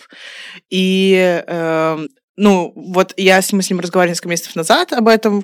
И э, ну, вот я с, мы с ним разговаривали несколько месяцев назад об этом,